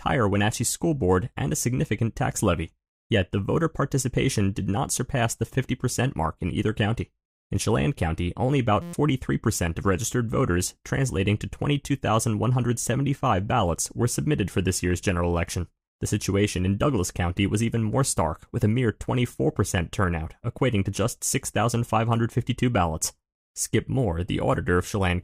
entire Wenatchee School Board, and a significant tax levy. Yet the voter participation did not surpass the 50% mark in either county. In Chelan County, only about 43% of registered voters, translating to 22,175 ballots, were submitted for this year's general election. The situation in Douglas County was even more stark, with a mere 24% turnout, equating to just 6,552 ballots. Skip Moore, the auditor of Chelan